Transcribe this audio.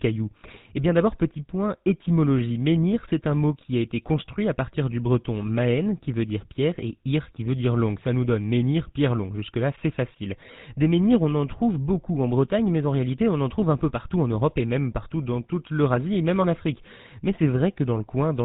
cailloux Eh bien d'abord petit point étymologie. Menhir c'est un mot qui a été construit à partir du breton maen qui veut dire pierre et ir qui veut dire longue. Ça nous donne menhir, pierre longue. Jusque-là c'est facile. Des menhirs on en trouve beaucoup en Bretagne mais en réalité on en trouve un peu partout en Europe et même partout dans toute l'Eurasie et même en Afrique. Mais c'est vrai que dans le coin, dans